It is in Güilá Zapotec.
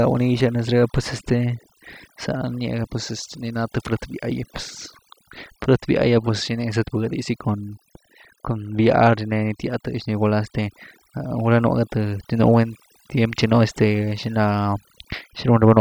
rdaw nixas nes re’ah pues este za nia gagánia pues este nii ná th frëth býa’gy pues, frëth býa’gy ah pues rineeny zët budy zy cun, cun býah rinen, týa tëzni gulá este, gulá nugaza th, nú buny tiem tchi nú este ¿xini laa? Xini rundaba no,